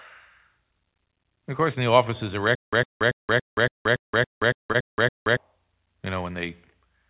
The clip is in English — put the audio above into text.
Of course, in the offices of record you know, when they